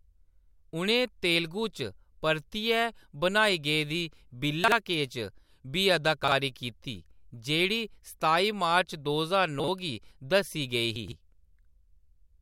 उʼनें तेलगू च परतियै बनाई गेदी बिल्ला के च बी अदाकारी कीती, जेह्‌‌ड़ी सताई मार्च दो ज्हार नौ गी दस्सी गेई ही।